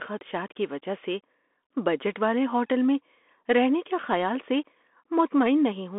خدشات کی وجہ سے بجٹ والے ہوٹل میں رہنے کے خیال سے مطمئن نہیں ہوں۔